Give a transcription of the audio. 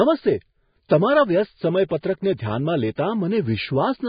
નમસ્તે! તમારા વ્યસ્ત સમયપત્રકને ધ્યાનમાં લેતાં મને વિશ્વાસ